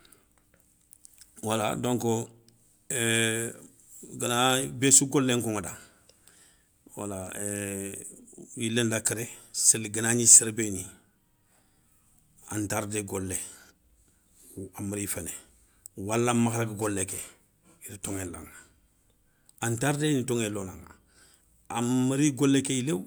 Wala donko éé gana bé sou golé nkoŋada, wala éé yilé nda kéré séli ganagni séré béni, an tardé golé, ama ri féné wala makha daga golé ké, i da toŋé laŋa, an tardé ina toŋé lonaŋa, amari golé kéy low